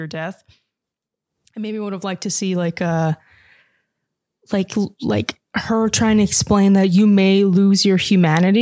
your death i maybe would have liked to see like uh like like her trying to explain that you may lose your humanity